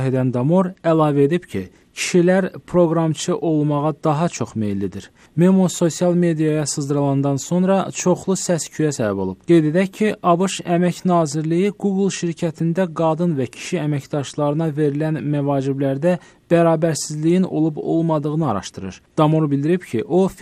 edən Damor əlavə edib ki, kişilər proqramçı olmağa daha çox meyllidir. Memo sosial mediaya sızdırandan sonra çoxlu səs-küyə səbəb olub. Qeyd edək ki, ABŞ Əmək Nazirliyi Google şirkətində qadın və kişi əməkdaşlarına verilən məvaciblərdə bərabərsizliyin olub-olmadığını araşdırır. Damor bildirib ki, o